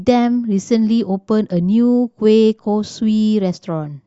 Needham recently opened a new kueh kosui restaurant